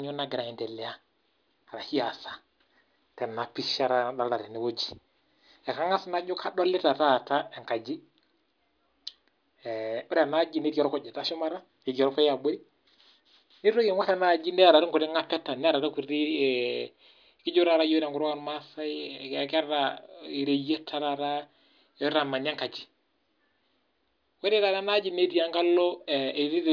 nagira aendelea ashu asaa Tena pisha nadolita tenewueji ekang'as najo kadolita taata enkaji ore enaaji netii orkujiti shumata netii orpuya abori netaa enaaji nkuti ngapeta ore enaji netii